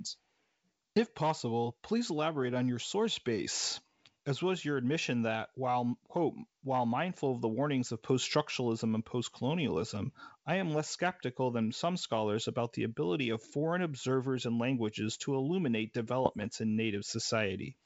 If possible, please elaborate on your source base, as well as your admission that while quote while mindful of the warnings of post-structuralism and post-colonialism, I am less skeptical than some scholars about the ability of foreign observers and languages to illuminate developments in native society.